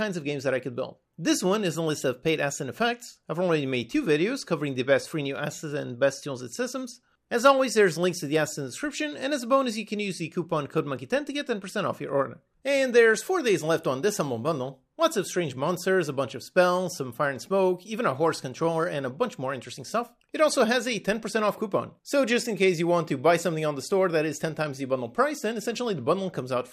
kinds of games that I could build. This one is a list of paid asset effects. I've already made two videos covering the best free new assets and best tools and systems, as always, there's links to the ads in the description, and as a bonus, you can use the coupon code MONKEY10 to get 10% off your order. And there's 4 days left on this humble bundle. Lots of strange monsters, a bunch of spells, some fire and smoke, even a horse controller, and a bunch more interesting stuff. It also has a 10% off coupon, so just in case you want to buy something on the store that is 10 times the bundle price, then essentially the bundle comes out